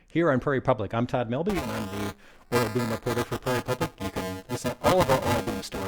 here on Prairie Public. I'm Todd Melby, and I'm the oil boom reporter for Prairie Public. You can listen to all of our oil boom stories